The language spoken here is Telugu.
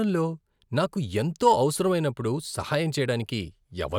నాకు ఎంతో అవసరమైనప్పుడు సహాయం చేయడానికి ఎవరూ